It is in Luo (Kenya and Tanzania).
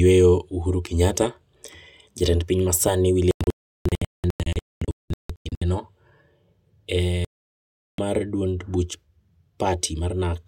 yueyo uhuru kenyatta ,jatend piny masani Wiliam Ruto mane wen jalupne e kindeno mar duond buch party mar Narc